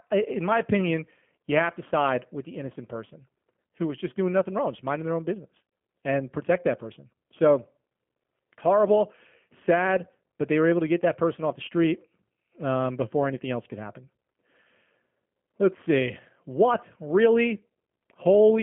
in my opinion, you have to side with the innocent person who was just doing nothing wrong, just minding their own business, and protect that person. So horrible, sad, but they were able to get that person off the street um, before anything else could happen. Let's see. What really? Holy